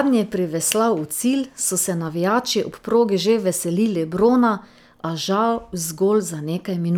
zadnji priveslal v cilj, so se navijači ob progi že veselili brona, a žal zgolj za nekaj